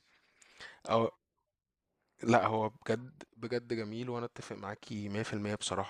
او لا هو بجد بجد جميل وانا اتفق معاكي 100% بصراحة